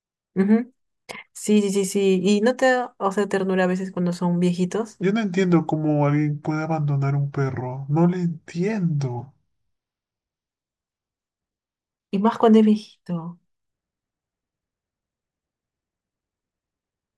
Ujú. Sí, sí, sí, sí. Y no te da, o sea, ternura a veces cuando son viejitos. Yo no entiendo cómo alguien puede abandonar un perro. No lo entiendo. Y más cuando es viejito.